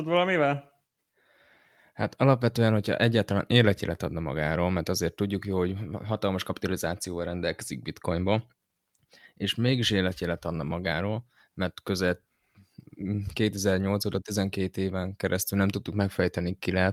valamivel? Hát alapvetően, hogyha egyáltalán életjelet adna magáról, mert azért tudjuk jó, hogy hatalmas kapitalizációval rendelkezik bitcoinba, és mégis életjelet adna magáról, mert közel 2008 óta 12 éven keresztül nem tudtuk megfejteni, ki lehet